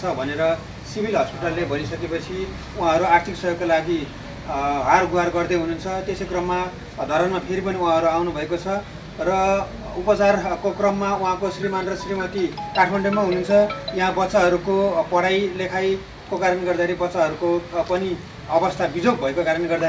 भनेर सिभिल हस्पिटलले भनिसकेपछि उहाँहरू आर्थिक सहयोगको लागि हार गुहार गर्दै हुनुहुन्छ त्यसै क्रममा धरानमा फेरि पनि उहाँहरू आउनुभएको छ र उपचारको क्रममा उहाँको श्रीमान र श्रीमती काठमाडौँमा हुनुहुन्छ यहाँ बच्चाहरूको पढाइ लेखाइको कारणले गर्दाखेरि बच्चाहरूको पनि अवस्था बिजोग भएको कारणले